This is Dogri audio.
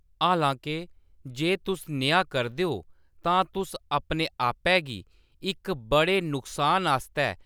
हालांके, जे तुस नेहा करदे ओ, तां तुस अपने आपै गी इक बड़े नुकसान आस्तै